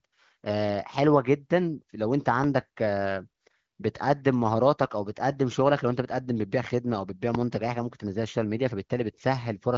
آه، حلوه جدا لو انت عندك آه، بتقدم مهاراتك او بتقدم شغلك لو انت بتقدم بتبيع خدمه او بتبيع منتج اي حاجه ممكن تنزلها على السوشيال ميديا فبالتالي بتسهل فرص